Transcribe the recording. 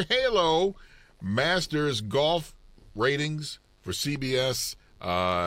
Halo Masters golf ratings for CBS. Uh,